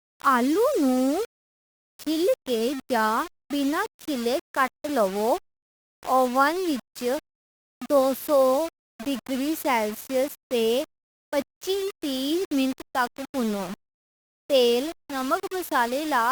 آلو چھل کے یا بنا چھلے کٹ لو۔ اوون وچ دو سو ڈگری سیلسیس تے پچی تے منٹ تک۔ تیل، نمک مسالے لا